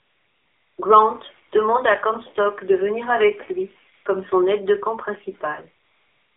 Grant demande à Comstock de venir avec lui comme son aide-de-camp principal.